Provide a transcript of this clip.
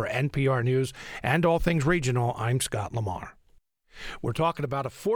NPR News and all things regional. I'm Scott Lamar. We're talking about affordable